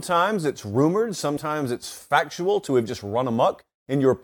Sometimes it's rumored, sometimes it's factual to have just run amuck in your